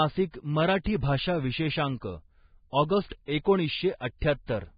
मासिक मराठी भाषा विशेषांक ऑगस्ट एकोणीसशे अठ्ठयात्तर.